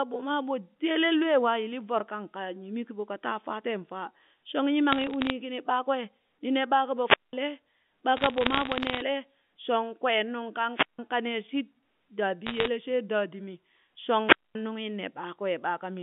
ɓoma ɓo deelen lwee waa yilli vorokang ka yimi ki ɓo ka taa faa teen faa shong yimanghi unii kini ɓakwee ni ne ɓaa ka ɓo kanlee ɓaa ka ɓoma ɓo neelee shong kween nung kan kaneeleshit daa biyele shee daa dimi, shong nunghi ne ɓakwee ɓaaka